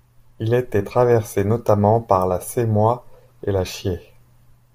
Il était traversé notamment par la Semois et la Chiers.